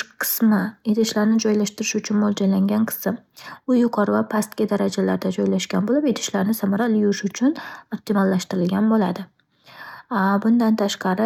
qismi, idishlarni joylashtirish uchun mo'ljallangan qism. U yuqori va pastki darajalarda joylashgan bo'lib, idishlarni samarali yuvish uchun optimallashtirilgan bo'ladi. Bundan tashqari,